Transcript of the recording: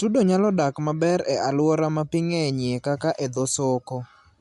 Atudo nyalo dak maber e alwora ma pi ng'enyie kaka e dho soko.